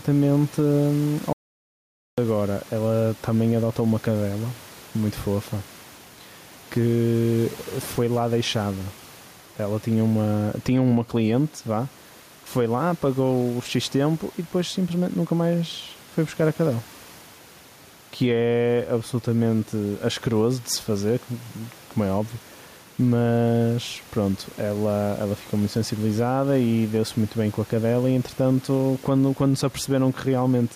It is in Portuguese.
completamente hum, Agora, ela também adotou uma cadela, muito fofa, que foi lá deixada. Ela tinha uma, tinha uma cliente, vá, que foi lá, pagou o X tempo e depois simplesmente nunca mais foi buscar a cadela. Que é absolutamente asqueroso de se fazer, como é óbvio mas pronto, ela, ela ficou muito sensibilizada e deu-se muito bem com a cadela. E entretanto, quando, quando se aperceberam que realmente